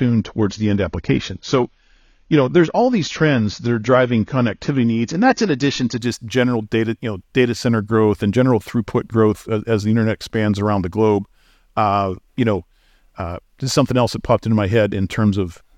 towards the end application. So, you know, there's all these trends that are driving connectivity needs, and that's in addition to just general data, you know, data center growth and general throughput growth as, as the internet expands around the globe. Uh, you know, uh, something else that popped into my head in terms of